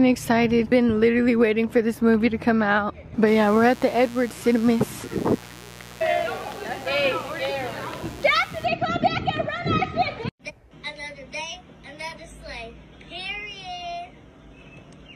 excited. Been literally waiting for this movie to come out. But yeah, we're at the Edward Cinemas.